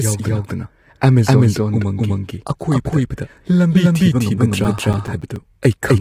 ꯑꯦꯁ. ꯌꯥꯎꯗꯅ ꯑꯦꯃꯖꯣꯟ ꯎꯃꯪꯒꯤ ꯑꯀꯣꯏꯕꯗ ꯂꯝꯕꯤ ꯊꯤꯕ ꯉꯝꯒꯗ꯭ꯔꯥ ꯍꯥꯏꯕꯗꯨ ꯑꯩ